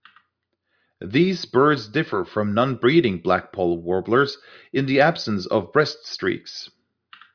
These birds differ from non-breeding blackpoll warblers in the absence of breast streaks.